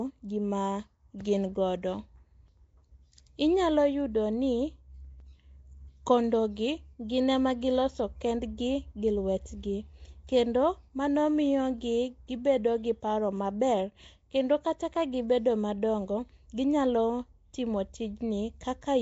gima gin godo. Inyalo yudo ni kondogi gin ema giloso kendgi gi lwetgi. Kendo mano miyogi gibedo gi paro maber, kendo kata ka gibedo madongo ginyalo timo tijni kaka